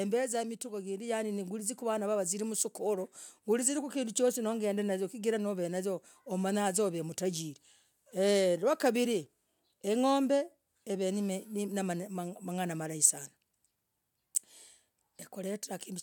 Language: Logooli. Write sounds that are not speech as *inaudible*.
imbeza mitugoo gindii yani nigulize vanaa wazirie msukuluu gulizie kinduu chosii chigirah na uvenayo umanya vuzaa uv *hesitation* mtajirii eee *hesitation* yakavirii i ng'ombe ivenemanganah malai sanah m *hesitation* ukulererah kinduu